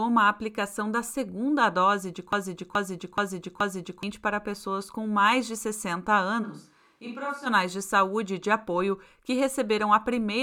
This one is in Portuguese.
a aplicação da segunda dose de para pessoas com mais de 60 anos e profissionais de saúde e de apoio que receberam a primeira